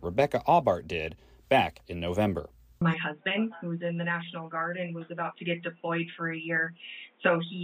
Rebecca Aubart did back in November. My husband, who's in the National Guard and was about to get deployed for a year, so he